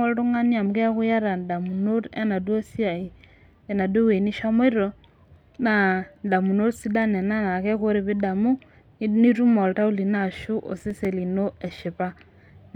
oltung'ani amu keeku iyata ndamunot enaduo siai enaduo wuei nishomoito naa ndamunot sidan nena naa ore ake piidamu nitum oltau lino ashu osesen lino eshipa.